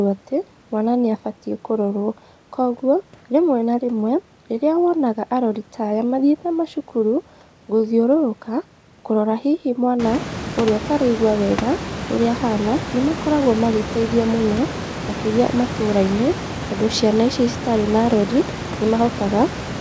atĩ mwana nĩ abatiĩ kũrorwo. Koguo rĩmwe na rĩmwe rĩrĩa wonaga arori ta aya mathiĩte macukuru gũthiũrũrũka, kũrora hihi mwana ũrĩa ũtaraigua wega ũrĩa ahana nĩ makoragwo magĩteithia mũno makĩria matũũra-inĩ, tondũ ciana ici citarĩ na arori nĩ mahotaga